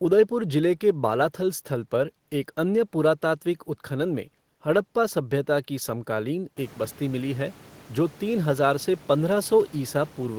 उदयपुर जिले के बालाथल स्थल पर एक अन्य पुरातात्विक उत्खनन में हड़प्पा सभ्यता की समकालीन एक बस्ती मिली है जो तीन हजार से पंद्रह सौ ईसा पूर्व